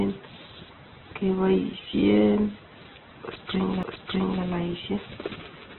kisochin anan keboishe